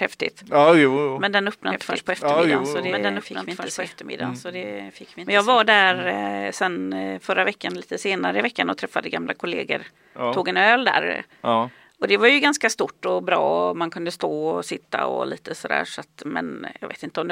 häftigt. Ja, jo, jo. Men den öppnade inte förrän på eftermiddagen så det fick vi inte se. Mm. Men jag var där eh, sen eh, förra veckan lite senare i veckan och träffade gamla kollegor. Ja. Tog en öl där. Ja. Och det var ju ganska stort och bra och man kunde stå och sitta och lite sådär så men jag vet inte om det